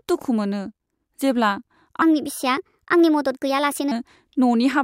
दुखु मोनो जेब्ला आंनि बिसिया आंनि मदद गैयालासेनो न'नि